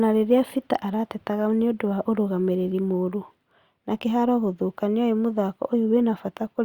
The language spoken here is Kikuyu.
rĩrĩa peter aratetaga nĩũndũ wa ũrũgamĩrĩri mũru na kĩharo gĩthũku nĩowe mũthako ũyo wena fata kũri